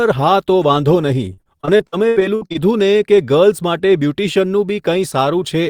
હા તો વાંધો નહીં અને તમે પેલું કીધું ને કે ગર્લ્સ માટે બ્યુટિશયનનું બી કંઈ સારું છે